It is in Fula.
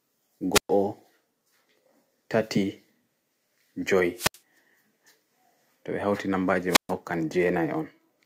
Go'o tati jui to ɓe hauti nomɓaaji hokkan jenai on